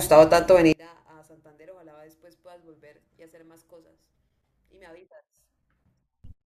gustado tanto venir a, a Santander, ojalá después puedas volver y hacer más cosas, y me avisas,